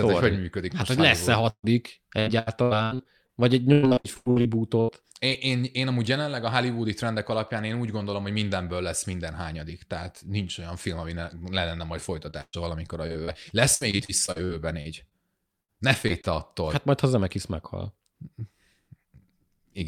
sorry. hogy hogy működik. Hát, hogy lesz-e hatodik egyáltalán, vagy egy nyomnak egy full rebootot. Én, én, én amúgy jelenleg a hollywoodi trendek alapján én úgy gondolom, hogy mindenből lesz minden hányadik. Tehát nincs olyan film, ami ne, le lenne majd folytatása valamikor a jövőben. Lesz még itt vissza a jövőben négy. Ne féta attól. Hát majd ha Zemekisz meghal.